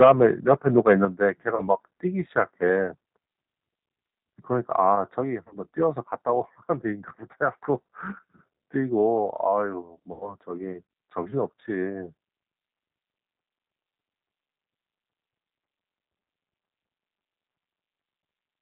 다음에 옆에 누가 있는데 걔가 막 뛰기 시작해. 그러니까 아 저기 한번 뛰어서 갔다 오라는 데인가부터 해갖고 뛰고 아유 뭐 저기 정신없지